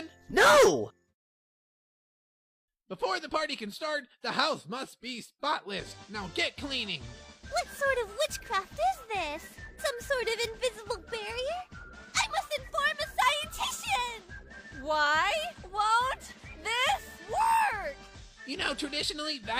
No! Before the party can start, the house must be spotless. Now get cleaning. What sort of witchcraft is this? Some sort of invisible Why won't this work? You know, traditionally,